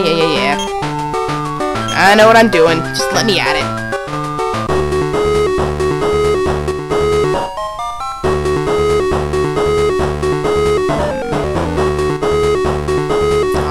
yeah, yeah, yeah. I know what I'm doing. Just let me at it. Oh,